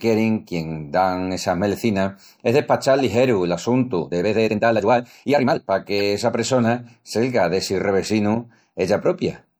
quierin quien dan essas melecinas es despachal ligeru l'assuntu de ves de tental d'ayual i arrimal paque essa pressona selga d'essi revesinu ella propia.